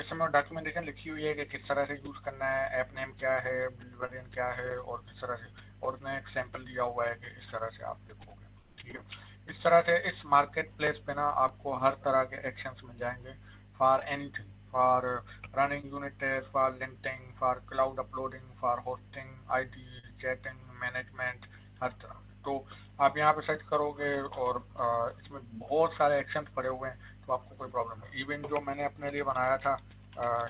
इसमें डॉक्यूमेंटेशन लिखी हुई है कि किस तरह से यूज़ करना है ऐप नेम क्या है वेरियंट क्या है और किस तरह से और उसने एक सैंपल दिया हुआ है कि इस तरह से आप लिखोगे ठीक है इस तरह से इस मार्केट प्लेस पे ना आपको हर तरह के एक्शंस मिल जाएंगे for anything for running unit for linting for cloud uploading for hosting IT chatting management हर तरह तो आप यहाँ पे सर्च करोगे और इसमें बहुत सारे एक्शन पड़े हुए हैं तो आपको कोई प्रॉब्लम नहीं इवन जो मैंने अपने लिए बनाया था